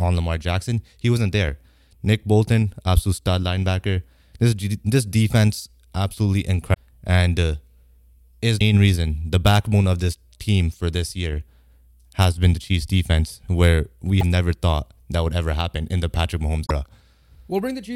on Lamar Jackson. He wasn't there. Nick Bolton, absolute stud linebacker. This this defense absolutely incredible, and uh, is main reason the backbone of this team for this year has been the Chiefs defense, where we have never thought that would ever happen in the Patrick Mahomes era. We'll bring the